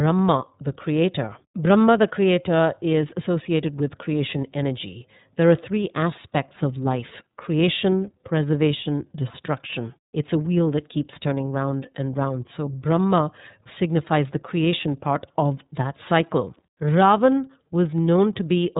Brahma, the creator. Brahma, the creator, is associated with creation energy. There are three aspects of life creation, preservation, destruction. It's a wheel that keeps turning round and round. So Brahma signifies the creation part of that cycle. Ravan was known to be a